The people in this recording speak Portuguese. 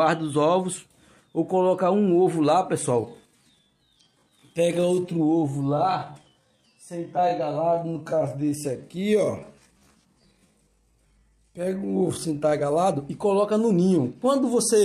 Guarda os ovos. Ou coloca um ovo lá, pessoal. Pega outro ovo lá sem estar galado, no caso desse aqui, ó. Pega um ovo sem estar galado e coloca no ninho. Quando você,